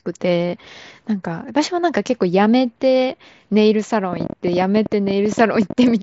くて、なんか私はなんか結構やめてネイルサロン行って、やめてネイルサロン行ってみ